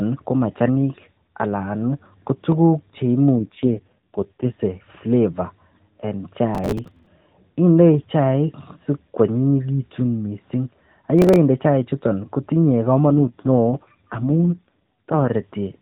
ko machanik alan Nii ko tukuk cheimuche kotesetai flavor en chaik. Indoi chaik sikwonyinyekitun missing ak yekoinde chaik chuton kotinye komonut neo amun toreti